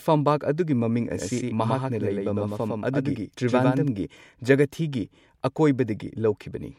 ꯐꯝꯕꯥꯛ ꯑꯗꯨꯒꯤ ꯃꯃꯤꯡ ꯑꯁꯤ ꯃꯍꯥꯛꯅ ꯂꯩꯕ ꯃꯐꯝ ꯑꯗꯨꯒꯤ ꯇ꯭ꯔꯤꯕꯥꯟꯗꯝꯒꯤ ꯖꯒꯊꯤꯒꯤ ꯑꯀꯣꯏꯕꯗꯒꯤ ꯂꯧꯈꯤꯕꯅꯤ꯫